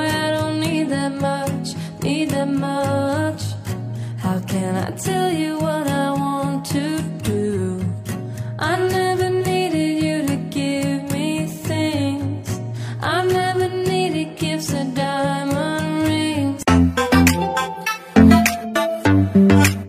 I don't need that much, need that much How can I tell you what I want to do? I